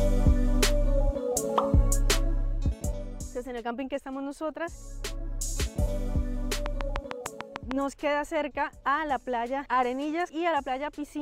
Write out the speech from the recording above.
Entonces en el camping que estamos nosotras nos queda cerca a la playa Arenillas y a la playa Piscina,